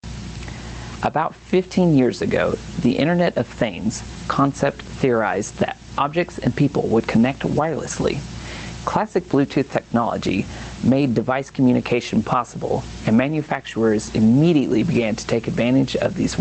About 15 years ago, the Internet of Things concept theorized that objects and people would connect wirelessly. Classic Bluetooth technology made device communication possible and manufacturers immediately began to take advantage of these